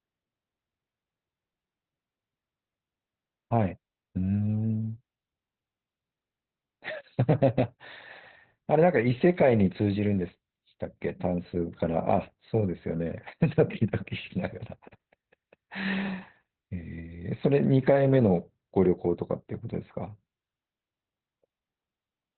はい。うーん。あれ、なんか異世界に通じるんでしたっけ単数から。あ、そうですよね。ドキドキしながら。えー、それ2回目のご旅行とかってことですか